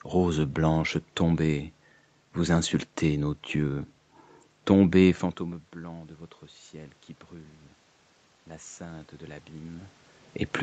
Rose blanche tombée, vous insultez nos dieux. Tombez, fantôme blanc de votre ciel qui brûle, la sainte de l'abîme est plus